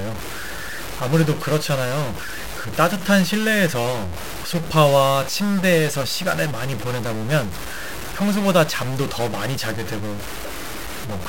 아무래도 그렇잖아요. 그 따뜻한 실내에서 소파와 침대에서 시간을 많이 보내다 보면 평소보다 잠도 더 많이 자게 되고 뭐